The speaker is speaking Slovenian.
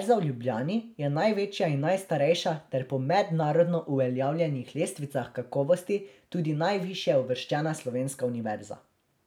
v Ljubljani je največja in najstarejša ter po mednarodno uveljavljenih lestvicah kakovosti tudi najvišje uvrščena slovenska univerza.